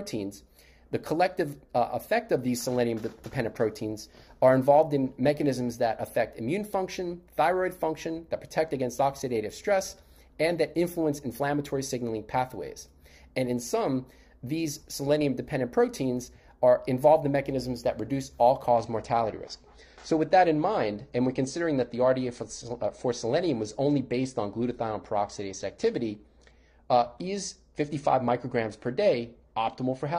proteins. The collective uh, effect of these selenium dependent proteins are involved in mechanisms that affect immune function, thyroid function, that protect against oxidative stress, and that influence inflammatory signaling pathways. And in some, these selenium dependent proteins are involved in mechanisms that reduce all cause mortality risk. So, with that in mind, and when considering that the RDA for, uh, for selenium was only based on glutathione peroxidase activity, uh, is 55 micrograms per day optimal for